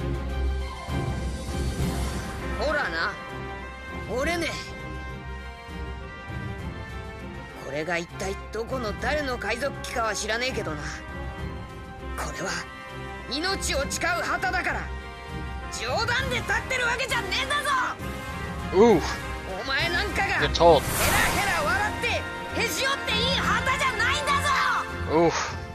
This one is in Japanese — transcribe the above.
ほらな俺ねえこれが一体どこの誰の海賊機かは知らねえけどなこれは命を誓う旗だから冗談で立ってるわけじゃねえんだぞうお前なんかがヘラヘラ笑ってへし折っていい旗じゃないんだぞう